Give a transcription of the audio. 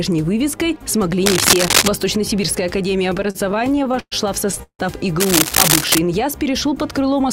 вывеской смогли не все. Восточно-Сибирская академия образования вошла в состав ИГУ, а бывший ИНЯС перешел под крыло